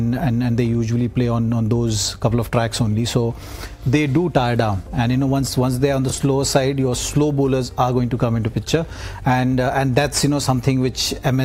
and and, and they usually play on on those couple of tracks only. So they do tire down, and you know once once they are on the slower side, your slow bowlers are going to come into picture, and uh, and that's you know something which MS